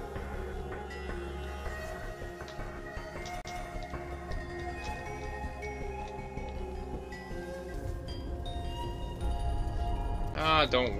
Ah, don't